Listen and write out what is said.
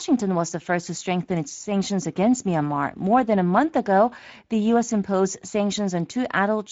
Washington was the first to strengthen its sanctions against Myanmar. More than a month ago, the U.S. imposed sanctions on two adult